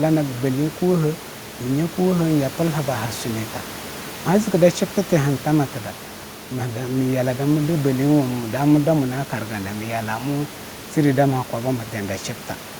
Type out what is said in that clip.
lar na balean kuwowe minya kuwohe yapilhebo bii ha Sunnite ma zikki da shibbati han tamahinida mii yaala da bale a wamo damun a muna kargale mii yalamu ziddi daa maa kwaba mii tuenda shibta